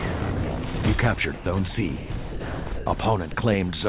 You captured Zone C. Opponent claimed